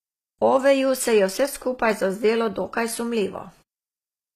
Oveju se je vse skupaj zazdelo dokaj sumljivo.